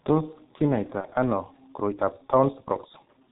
Tos kinaita ano koroitoab Townes Brocks?